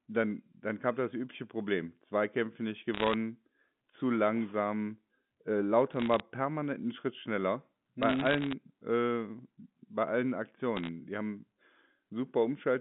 dann, dann kam das übliche Problem. Zwei Kämpfe nicht gewonnen, zu langsam. Äh, Lautern war permanent einen Schritt schneller. Bei mhm. allen, äh, bei allen Aktionen. Die haben super Umschaltspiel